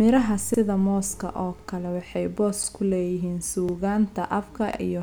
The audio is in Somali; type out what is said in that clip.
Miraha sida mooska oo kale waxay boos ku leeyihiin suugaanta afka iyo